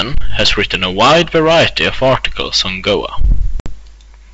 has written a wide variety of articles on Goa.